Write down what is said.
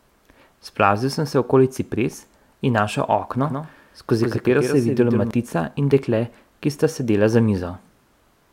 Splazil sem se okoli cipres in našel okno, skozi katero se je videlo Matica in dekle, ki sta sedela za mizo.